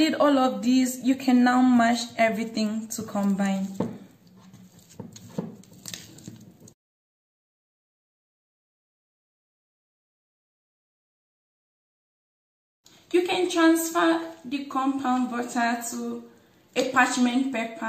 all of these, you can now mash everything to combine. You can transfer the compound butter to a parchment paper.